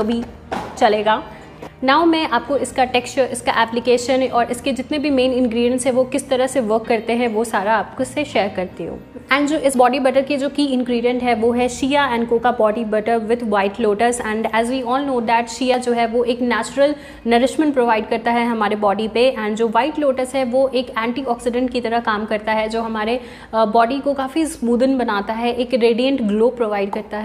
भी चलेगा नाउ मैं आपको इसका टेक्सचर इसका एप्लीकेशन और इसके जितने भी मेन इंग्रेडिएंट्स हैं वो किस तरह से वर्क करते हैं वो सारा आपको से शेयर करती हूँ एंड जो इस बॉडी बटर के जो की इंग्रेडिएंट है वो है shea and cocoa body butter with white lotus and as we all know that shea जो है वो एक नेचुरल नरिशमेंट प्रोवाइड करता है हमारे बॉडी पे एंड जो वाइट लोटस है वो एक एंटी की तरह काम करता है जो हमारे बॉडी को काफ़ी स्मूदन बनाता है एक रेडियंट ग्लो प्रोवाइड करता है